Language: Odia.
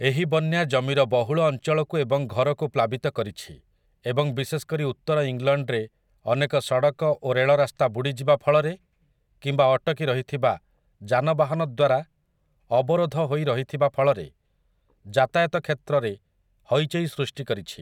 ଏହି ବନ୍ୟା ଜମିର ବହୁଳ ଅଞ୍ଚଳକୁ ଏବଂ ଘରକୁ ପ୍ଲାବିତ କରିଛି ଏବଂ ବିଶେଷ କରି ଉତ୍ତର ଇଂଲଣ୍ଡରେ ଅନେକ ସଡ଼କ ଓ ରେଳରାସ୍ତା ବୁଡ଼ିଯିବାଫଳରେ କିମ୍ବା ଅଟକି ରହିଥିବା ଯାନବାହନ ଦ୍ୱାରା ଅବରୋଧ ହୋଇ ରହିଥିବା ଫଳରେ ଯାତାୟାତ କ୍ଷେତ୍ରରେ ହଇଚଇ ସୃଷ୍ଟି କରିଛି ।